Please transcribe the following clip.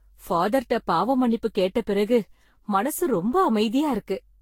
ஃபாதர்ட்ட பாவ மன்னிப்பு கேட்ட பிறகு மனசு ரொம்ப அமைதியா இருக்கு.